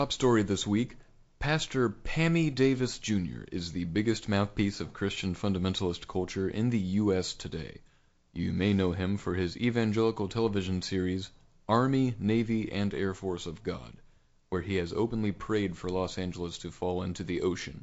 story this week Pastor Pammy Davis Jr. is the biggest mouthpiece of Christian fundamentalist culture in the U.S. today. You may know him for his evangelical television series, Army, Navy, and Air Force of God, where he has openly prayed for Los Angeles to fall into the ocean.